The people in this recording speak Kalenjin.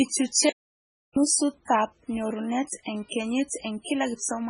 Ichuchuchet nusut ab nyorunet eng kenyit eng kila kipsomaniat